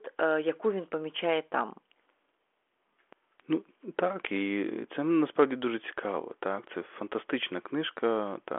е, яку він помічає там. Ну так, і це насправді дуже цікаво. Так, Це фантастична книжка,